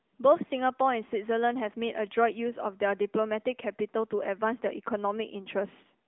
both Singapore and Switzerland have made adroit use of their diplomatic capital to advance their economic interests